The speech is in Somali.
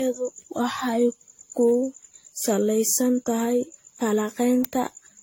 waxay ku salaysan tahay falanqaynta